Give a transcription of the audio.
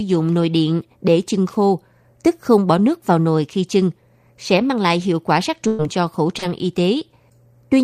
dụng nồi điện để chưng khô, tức không bỏ nước vào nồi khi chưng, sẽ mang lại hiệu quả sát trùng cho khẩu trang y tế. Tuy